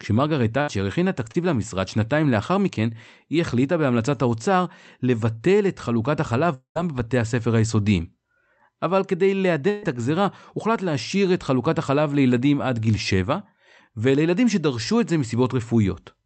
כשמרגרט תאצ'ר הכינה תקציב למשרד שנתיים לאחר מכן, היא החליטה בהמלצת האוצר לבטל את חלוקת החלב גם בבתי הספר היסודיים. אבל כדי לעדן את הגזרה, הוחלט להשאיר את חלוקת החלב לילדים עד גיל 7, ולילדים שדרשו את זה מסיבות רפואיות.